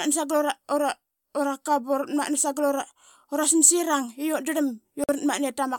matna sagal ura kakau. burat matna sagal ura smas irang i ut drlam i urat mat na rama